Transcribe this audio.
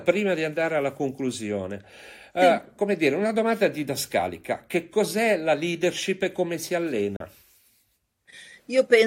prima di andare alla conclusione. Eh, come dire, una domanda didascalica. Che cos'è la leadership e come si allena? Io penso